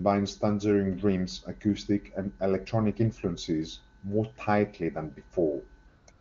combines Tangerine Dream's acoustic and electronic influences more tightly than before.